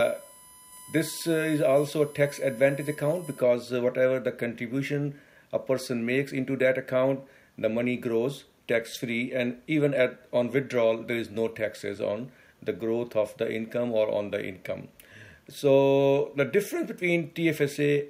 this uh, is also a tax advantage account because whatever the contribution a person makes into that account, the money grows tax free and even at on withdrawal there is no taxes on the growth of the income or on the income so the difference between TFSA